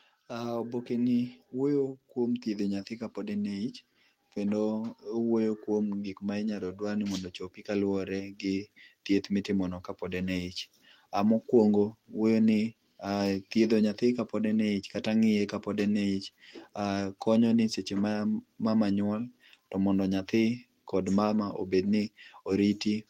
Aaah, obokeni wuoyo kuom thiedho nyathi kapod en e ich kendo owuoyo kuom gikma inyalo dwar ni mondo ochopi kaluore gi thieth mitimo no kapod en e ich. Mokuongo wuoyo ni, eeh, thiedho nyathi kapod en e ich kata ngiye kapod en e ich, aah, konyo ni seche ma mama nyuol to mondo nyathi kod mama obed ni oriti